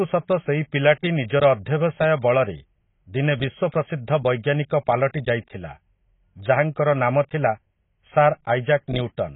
ସତ ସେଇ ପିଲାଟି ନିଜର ଅଧ୍ୟବସାୟ ବଳରେ ଦିନେ ବିଶ୍ୱପ୍ରସିଦ୍ଧ ବୈଜ୍ଞାନିକ ପାଲଟି ଯାଇଥିଲା, ଯାହାଙ୍କର ନାମ ଥିଲା, ସାର୍ ଆଇଜାକ୍ ନିଉଟନ୍ ।